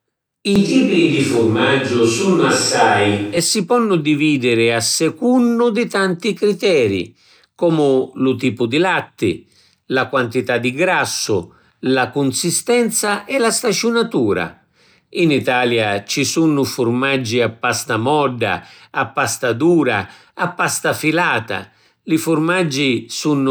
I tipi di furmaggiu sunnu assai e si ponnu dividiri a secunnu di tanti criteri, cumu lu tipu di latti, la quantità di grassu, la cunsistenza e la staciunatura. In Italia ci sunnu furmaggi a pasta modda, a pasta dura, a pasta filata. Li furmaggi sunnu